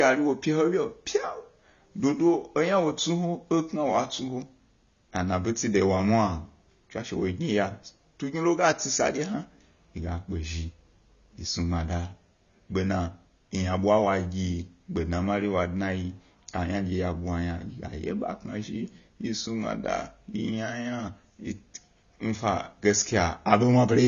kyari wo pya he, ewye pynoo, dodo eyna wo tsu he, dodo ekna wo tsi he, ewa de ana ḃatsi wna, wo gni ya. Tugnilo ga tsi sa hna yi gbezhi yi snu gbmada bena yna ḃwa wo gi yi, gbe dna mari wo dnayi, ayna ḃwa yna yi ga eknazhi, yi snu gbmada yi ynayna yna, fa aḃo mwabare ndye